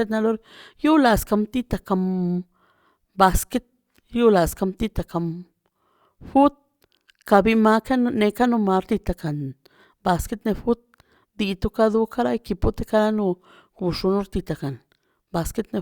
na loi ka mietukan la nola yulas kantita (unintenllgible) kam kamie kula yuolasmita kan xnadika palota lotarbien loi ru rudialas nadika ben niaka lan lania lota na nie la xgonbol tanto karamb do karan ku nila diorax tan llita ka nichan nie dun tukalastie chitan karxi nadika una basquet bol basquet bol loi latan xkwan loi rekan to ente ne to partido niakwa ka le toxub tita kan xna' diika' futbol lei no no